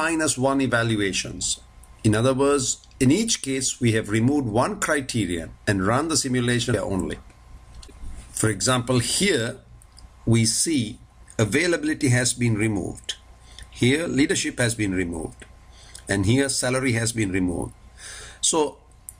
minus one evaluations. In other words, in each case, we have removed one criterion and run the simulation only. For example, here we see availability has been removed. Here leadership has been removed. And here salary has been removed. So